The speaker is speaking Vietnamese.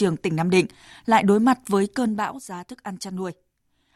Trường, tỉnh Nam Định lại đối mặt với cơn bão giá thức ăn chăn nuôi.